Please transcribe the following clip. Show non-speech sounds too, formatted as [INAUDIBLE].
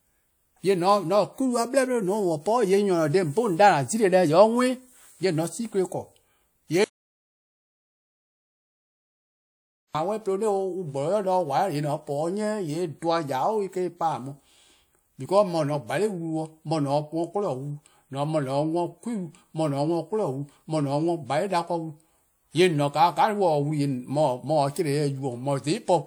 :yee' :mor :on ta 'kwi-wle-a 'suh 'suh po :hyee' nyor :or :ne-a :on 'bhun :on 'da :an 'zile-a deh-dih :yee' or 'worn-ih. :on se secrete 'ble, :yee' 'ble-a 'de or :gborlubo :wai' :yee' :mor :on po 'de 'ni :yee' eh dhoan :yabu' :yabo''weh eh-: kpa a on, because an po wlu 'suh, mor an po 'kwinehbo: wlu, mor an 'worn 'kwi-wlu-dih, an 'worn 'kwinehbo wlu-dih, mor an 'worn 'dakor' :wlu 'sluh, :yee' :on :ne 'o 'weh, :ka on taa wlu [HESITATION] :or se-a 'chlee-deh yubo: :mor no :zai' :or po